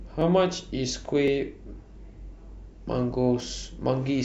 How much IS Kueh Manggis